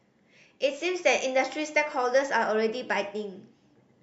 it seems that industry stakeholders are already biting